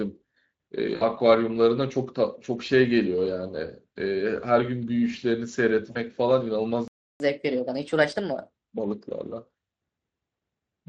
Ee, akvaryumlarına çok ta- çok şey geliyor yani. Ee, her gün büyüyüşlerini seyretmek falan inanılmaz zevk veriyor bana. Hiç uğraştın mı balıklarla?